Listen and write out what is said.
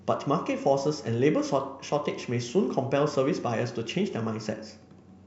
but market forces and labour short shortage may soon compel service buyers to change their mindset